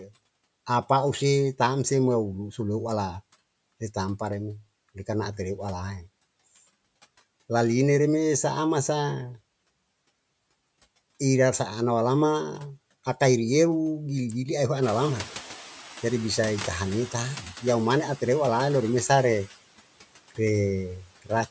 apa'u isi tamsi mau bu suleu ala etamparemo oleh karna a tere'u ala hahe, laliena reme e sa'a masa i sa'a anawalama akai riyeru gili gili ae hua ana lama jadi bisai tahani tam yau mane a tereu ala ae loru mesa re re racon